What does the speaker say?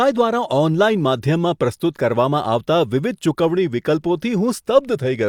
દ્વારા ઓનલાઇન માધ્યમમાં પ્રસ્તુત કરવામાં આવતા વિવિધ ચુકવણી વિકલ્પોથી હું સ્તબ્ધ થઈ